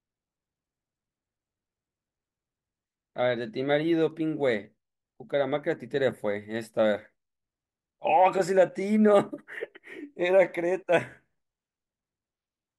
A ver, de ti marido, pingüe. Bucaramanga, títere fue. Esta, a ver. ¡Oh, casi latino! Era Creta.